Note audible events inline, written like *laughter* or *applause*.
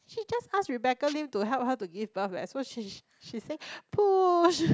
she just ask Rebecca-Lim to help her to give birth eh so she she say push *laughs*